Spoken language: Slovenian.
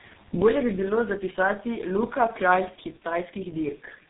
Bolje bi bilo zapisati: "Luka, kralj kitajskih dirk".